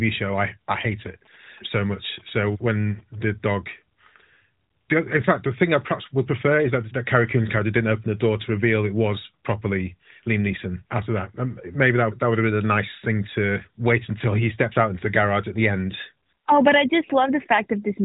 show, I I hate it so much. So when the dog. The, in fact, the thing I perhaps would prefer is that, that Carrie Coon's character didn't open the door to reveal it was properly Liam Neeson after that. Um, maybe that, that would have been a nice thing to wait until he stepped out into the garage at the end Oh, but I just love the fact of this